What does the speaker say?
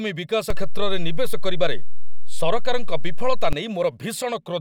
ବିକାଶ କ୍ଷେତ୍ରରେ ନିବେଶ କରିବାରେ ସରକାରଙ୍କ ବିଫଳତା ନେଇ ମୋର ଭୀଷଣ କ୍ରୋଧ